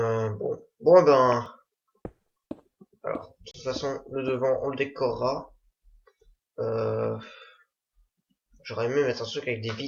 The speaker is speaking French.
Euh, bon, bon eh ben, de toute façon, le devant, on le décorera. Euh, j'aurais aimé mettre un truc avec des vitres